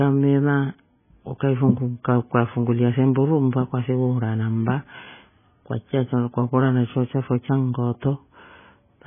mkammemaa ukaifungulia se mburu mmba kwasihuura na mmba kwachiya chao kwakora na cho chafo cha ng'oto